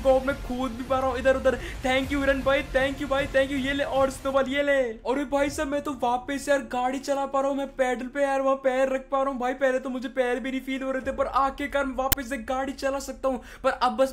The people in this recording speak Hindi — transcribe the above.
चुका हूँ मैं कूद भी पा रहा हूँ इधर उधर थैंक यू हिरन भाई थैंक यू भाई थैंक यू ये ले और बाद ये ले और भाई साहब मैं तो वापिस यार गाड़ी चला पा रहा हूँ मैं पैडल पे यार वहाँ पैर रख पा रहा हूँ भाई पहले तो मुझे पैर भी नहीं फील हो रहे थे पर आखिरकार मैं वापस से गाड़ी चला सकता हूँ पर अब बस